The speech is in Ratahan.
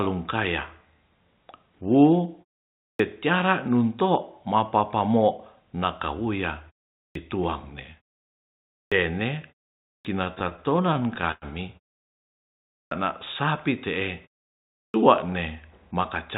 lungkaya wu niteara nunto' mapapamo' makawoya si tuangne sene wakinakatatonan kami arana sapi te'e sua' ne makacaya